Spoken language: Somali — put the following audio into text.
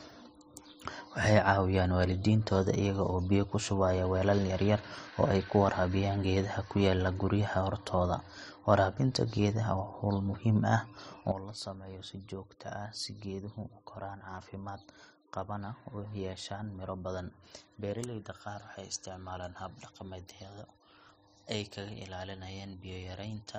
waxay caawiyaan waalidiintooda iyaga oo biyo ku shubaya weelal yaryar oo ay ku waraabiyaan geedaha ku yaalla guryaha hortooda. Waraabinta geedaha waa hawl muhiim ah oo la sameeyo si joogto ah si geeduhu u koraan caafimaad qabana u yeeshaan midho badan. Beeraleyda qaar waxay isticmaalaan hab dhaqameedyo ay kaga ilaaliyaan biyo yaraanta